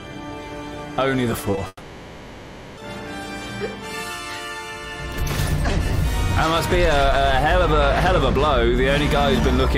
Only the Force. That must be a, a, hell of a hell of a blow. The only guy who's been looking after